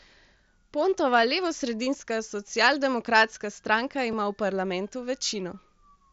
Pontova levosredinska Socialdemokratska stranka ima v parlamentu večino.